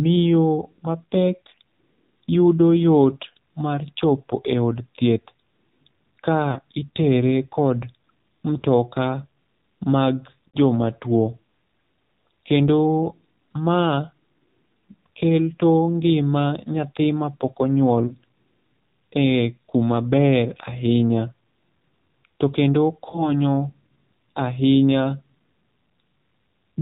miyo mapek yudo yot mar chopo e od thieth ka itere kod mtoka mag joma two. Kendo ma keto ngima nyathi ma pok onyuol, e kuma ber ahinya. To kendo konyo ahinya